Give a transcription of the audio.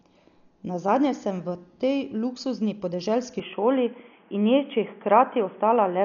Nazadnje sem v tej luksuzni podeželski šoli in ječi hkrati ostala le